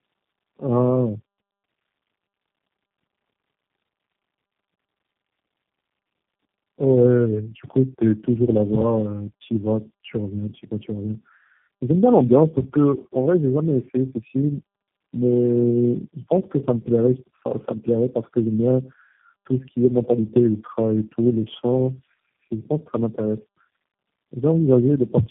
ah. Ouais, du coup, t'es toujours là-bas, tu y vas, tu reviens, tu y vas, tu reviens. J'aime bien l'ambiance parce que, en vrai, j'ai jamais essayé ceci, mais je pense que ça me plairait, je- ça, ça me plairait parce que j'aime bien tout ce qui est mentalité ultra et tout, les chants, c'est- je pense que ça m'intéresse. J'ai envisagé de partir